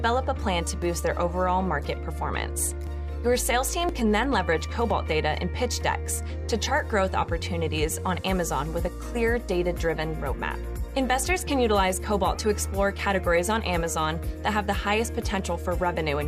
develop a plan to boost their overall market performance. Your sales team can then leverage Cobalt data and pitch decks to chart growth opportunities on Amazon with a clear data driven roadmap. Investors can utilize Cobalt to explore categories on Amazon that have the highest potential for revenue and